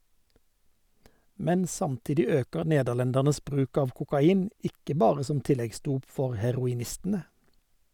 Men samtidig øker nederlendernes bruk av kokain, ikke bare som tilleggsdop for heroinistene.